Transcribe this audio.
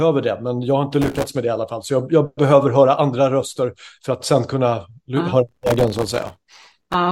behöver det. Men jag har inte lyckats med det i alla fall, så jag, jag behöver höra andra röster för att sen kunna ja. höra egen så att säga. Ja,